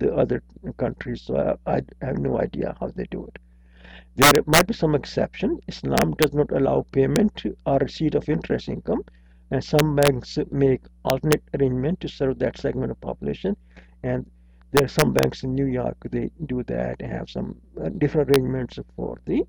the other countries, so I, I have no idea how they do it. There might be some exception. Islam does not allow payment or receipt of interest income, and some banks make alternate arrangement to serve that segment of population. And there are some banks in New York, they do that, have some uh, different arrangements for the